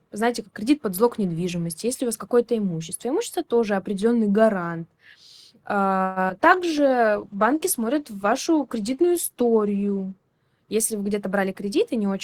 знаете, как кредит под залог недвижимости, если у вас какое-то имущество. Имущество тоже определенный гарант. А, также банки смотрят вашу кредитную историю. Если вы где-то брали кредит и не очень